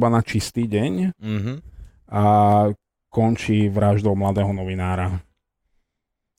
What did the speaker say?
na čistý deň mm-hmm. a končí vraždou mladého novinára.